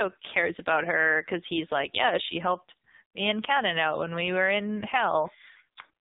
cares about her because he's like, yeah, she helped me and Kanon out when we were in hell.